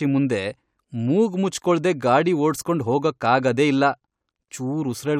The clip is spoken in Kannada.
ಮುಂದೆ ಮೂಗ್ ಮುಚ್ಕೊಳ್ದೇ ಗಾಡಿ ಓಡ್ಸ್ಕೊಂಡ್ ಹೋಗಕ್ಕಾಗದೇ ಇಲ್ಲ. ಚೂರ್